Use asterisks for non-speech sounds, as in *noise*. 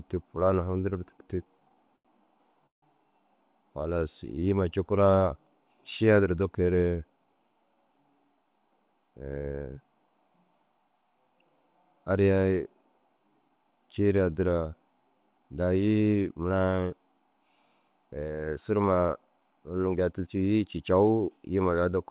dûtug furaa na hundu ru tûrtugi. Halas yima cukuraa šiya duro dokeere *hesitation* ariya i ciiru addira daha yii mura i *hesitation* suruma unnu giyaa tid ciiru yii cicau yima daha